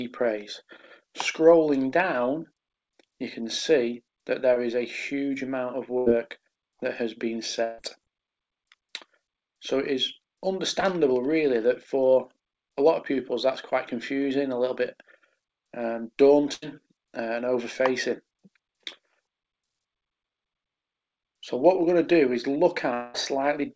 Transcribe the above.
ePraise. Scrolling down, you can see that there is a huge amount of work that has been set. So it is understandable really that for a lot of pupils that's quite confusing, a little bit um, daunting uh, and overfacing. So what we're going to do is look at slightly